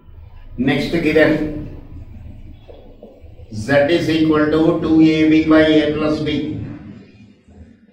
Next given z is equal to 2ab by a plus b.